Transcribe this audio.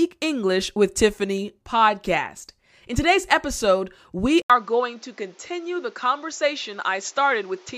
English with Tiffani podcast. In today's episode, we are going to continue the conversation I started with